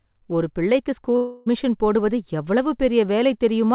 ஒரு பிள்ளைக்கு ஸ்கூல்ல அட்மிஷன் போடுவது எவ்வளவு பெரிய வேலை தெரியுமா